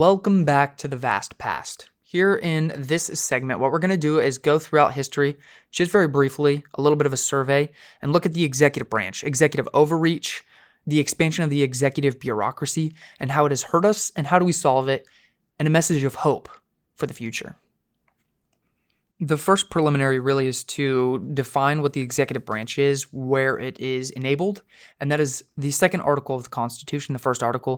Welcome back to the vast past. Here in this segment, what we're going to do is go throughout history, just very briefly, a little bit of a survey, and look at the executive branch, executive overreach, the expansion of the executive bureaucracy, and how it has hurt us, and how do we solve it, and a message of hope for the future. The first preliminary really is to define what the executive branch is, where it is enabled, and that is the second article of the Constitution. The first article